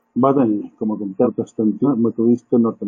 Va tenir com a context protestantisme metodista